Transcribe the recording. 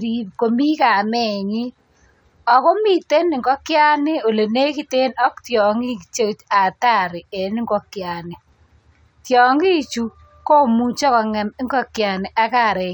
Komi kamenyin akomiten ingokyani ole nekiten ak tiangik Che Atari en ingokyani tiangik Chu komuche kongem ingokiet ak arek